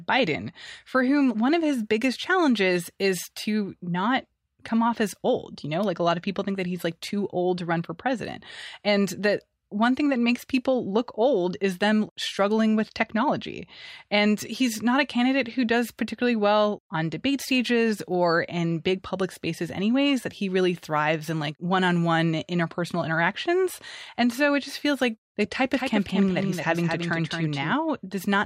Biden, for whom one of his biggest challenges is to not come off as old, you know? Like a lot of people think that he's like too old to run for president. And that one thing that makes people look old is them struggling with technology. And he's not a candidate who does particularly well on debate stages or in big public spaces, anyways, that he really thrives in like one on one interpersonal interactions. And so it just feels like the type of campaigning that he's having to turn to now does not